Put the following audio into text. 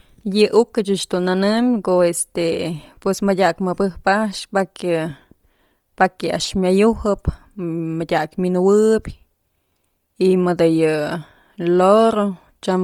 Yë uk ëch dun nënëm ko'o este pues mëdyak mëbëj a'ax pakya, pakya a'ax myëyujap mëdyak wi'injuebyë y mëdë yë loro tyam